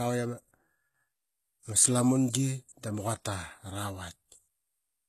ravaik ama slamungi, da sika ma quata ara vait.